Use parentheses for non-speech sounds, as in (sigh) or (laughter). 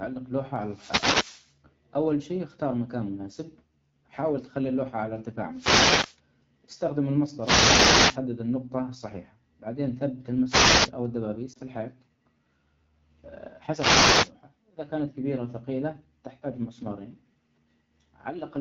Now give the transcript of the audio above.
تعلج لوحة علي الحائط أول شئ أختار مكان مناسب ، حاول تخلي اللوحه علي أرتفاع مناسب أستخدم المسطره عشان تحدد النقطة الصحيحه بعدين ثبت المسامير أو الدبابيس في الحائط (hesitation) حسب حجم اللوحة إذا كانت كبيرة وثقيلة تحتاج مسمارين علق